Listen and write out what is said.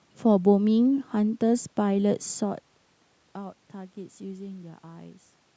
for bombing Hunter's pilots sought out targets using their eyes